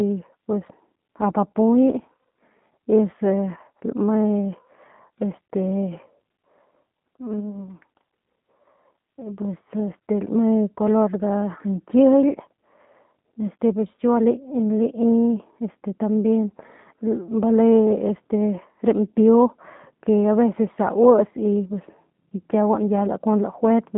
y piues mjau bapuy y es lame este e m m este lame color ñkijily y kiua lai este tambien bale este rampiu ke aveces auits y kiuaguan ya kun lajuet